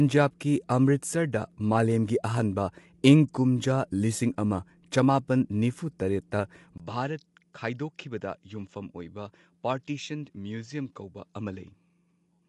ꯄꯟꯖꯥꯕꯀꯤ ꯑꯝꯔꯤꯠꯁꯔꯗ ꯃꯥꯂꯦꯝꯒꯤ ꯑꯍꯥꯟꯕ ꯏꯪ ꯀꯨꯝꯖꯥ ꯂꯤꯁꯤꯡ ꯑꯃ ꯆꯃꯥꯄꯟ ꯅꯤꯐꯨ ꯇꯔꯦꯠꯇ ꯚꯥꯔꯠ ꯈꯥꯏꯗꯣꯛꯈꯤꯕꯗ ꯌꯨꯝꯐꯝ ꯑꯣꯏꯕ ꯄꯥꯔꯇꯤꯁꯟ ꯃ꯭ꯌꯨꯖꯤꯌꯝ ꯀꯧꯕ ꯑꯃꯁꯨ ꯂꯩ꯫